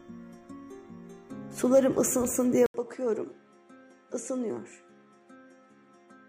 Sularım ısınsın diye bakıyorum, ısınıyor.